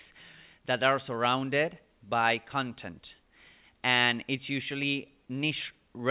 that are surrounded by content. And it's usually niche